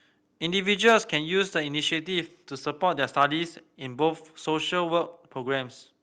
individuals can use the initiative to support their studies in both social work programmes